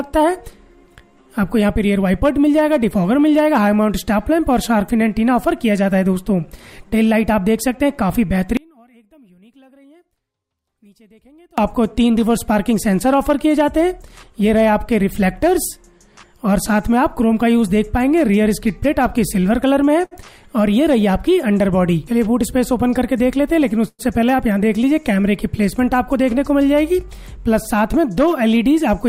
लगता है आपको यहाँ पे रियर वाइपर्ट मिल जाएगा डिफॉगर मिल जाएगा हाई माउंट स्टाप लैम्प और शार्फिन एंटीना ऑफर किया जाता है दोस्तों टेल लाइट आप देख सकते हैं काफ़ी बेहतरीन और एकदम यूनिक लग रही है नीचे देखेंगे तो आपको तीन रिवर्स पार्किंग सेंसर ऑफर किए जाते हैं ये रहे आपके रिफ्लेक्टर्स और साथ में आप क्रोम का यूज़ देख पाएंगे रियर स्किट प्लेट आपकी सिल्वर कलर में है और ये रही आपकी अंडर बॉडी चलिए बूट स्पेस ओपन करके देख लेते हैं लेकिन उससे पहले आप यहाँ देख लीजिए कैमरे की प्लेसमेंट आपको देखने को मिल जाएगी प्लस साथ में दो एलईडीज आपको